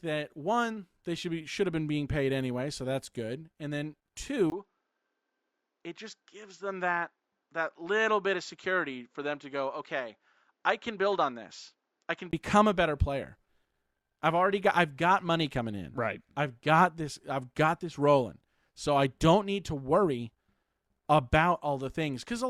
that one they should be should have been being paid anyway so that's good and then two it just gives them that that little bit of security for them to go, okay, I can build on this. I can become a better player. I've already got I've got money coming in. Right. I've got this I've got this rolling. So I don't need to worry about all the things cuz a